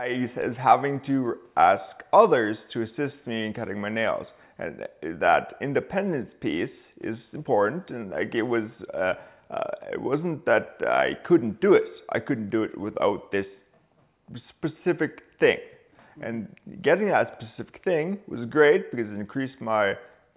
I was having to ask others to assist me in cutting my nails. And that independence piece is important. And like it was uh, it wasn't that I couldn't do it. I couldn't do it without this specific thing. And getting that specific thing was great because it increased my